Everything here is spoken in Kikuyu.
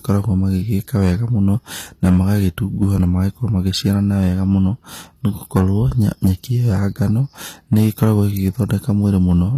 magĩkoragwo magĩgĩka wega mũno, na magagĩtunguha na magagĩkorwo magĩciarana wega mũno, nĩ gũkorwo nyeki ĩyo ya ngano, nĩ ĩgĩkoragwo ĩgĩgĩthondeka mwĩrĩ mũno